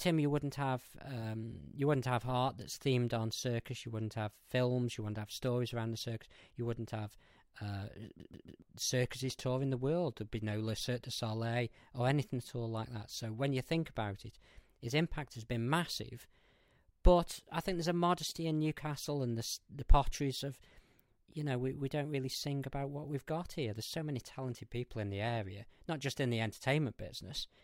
him, you wouldn't have um, you wouldn't have art that's themed on circus. You wouldn't have films. You wouldn't have stories around the circus. You wouldn't have uh, circuses touring the world. There'd be no Le Cirque du Soleil or anything at all like that. So when you think about it, his impact has been massive. But I think there's a modesty in Newcastle and the the potteries of you know, we, we don't really sing about what we've got here. There's so many talented people in the area, not just in the entertainment business,